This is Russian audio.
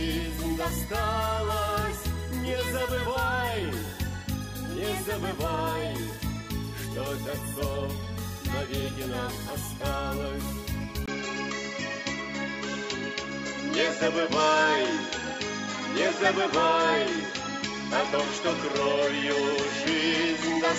жизнь досталась. Не забывай, не забывай, что от отцов навеки нам осталось. Не забывай, не забывай о том, что кровью жизнь